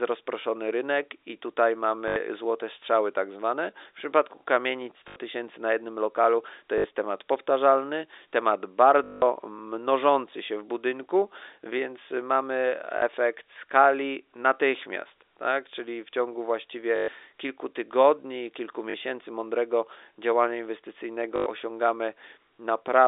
rozproszony rynek i tutaj mamy złote strzały tak zwane. W przypadku kamienic 100 tysięcy na jednym lokalu to jest temat powtarzalny, temat bardzo mnożący się w budynku, więc mamy efekt skali na natychmiast, tak? czyli w ciągu właściwie kilku tygodni, kilku miesięcy mądrego działania inwestycyjnego osiągamy naprawdę